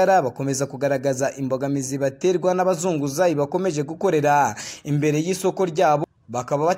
bakomeza kugaragaza imbogamizi baterwa n'abazunguzayi bakomeje gukorera imbere y'isoko ryabo bakaba